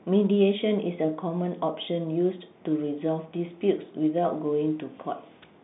mediation is a common option used to resolve disputes without going to court